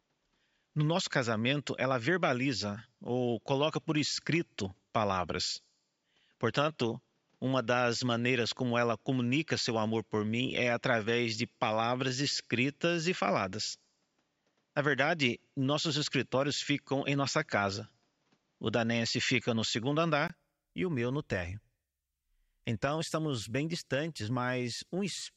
No nosso casamento, ela verbaliza ou coloca por escrito palavras. Portanto, uma das maneiras como ela comunica seu amor por mim é através de palavras escritas e faladas. Na verdade, nossos escritórios ficam em nossa casa. O da Nancy fica no segundo andar e o meu no térreo. Então estamos bem distantes, mas um